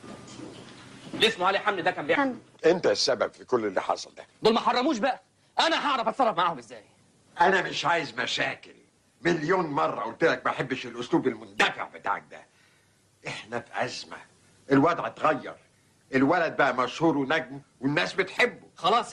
اللي اسمه علي حمدي ده كان بيعمل فندم انت السبب في كل اللي حصل ده دول ما حرموش بقى انا هعرف اتصرف معاهم ازاي انا مش عايز مشاكل مليون مره قلت لك ما احبش الاسلوب المندفع بتاعك ده احنا في ازمه الوضع اتغير الولد بقى مشهور ونجم والناس بتحبه خلاص